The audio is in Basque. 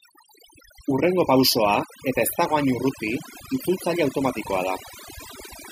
Hurrengo pausoa, eta ez dago hain urruti, itzultzaile automatikoa da.